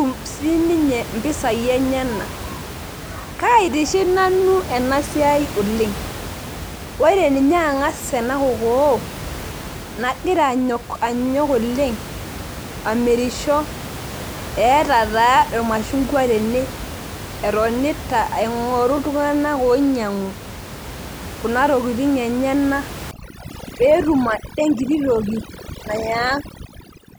sii ninye inpisai enyanak kaitiship nanu ena siaii oleng' ore ninye ang'as ena kokoo anyok oleng' amirisho , eeta taa imashungwa tene etonita aing'oru iltung'anak oinyang'u kuna tokitin enyanak pee etum ade enkitoki nayang'